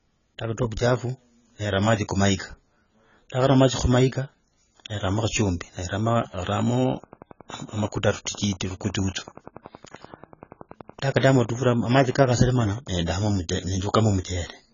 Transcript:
ndaktoa vuchafu, neraa madzi kumahiga, neramo kachumbi, neraa neramo a makuta rutiti, rutututsu ndakatamo tufura, madzi kakaseremana, nendamo mohe, nendukama muchele